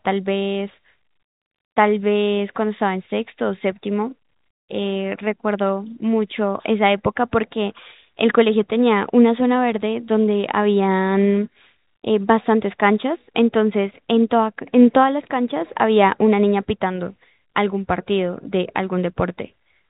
tal vez Tal vez cuando estaba en sexto o séptimo, eh, recuerdo mucho esa época porque el colegio tenía una zona verde donde habían eh, bastantes canchas, entonces en toda, c- en todas las canchas había una niña pitando algún partido de algún deporte.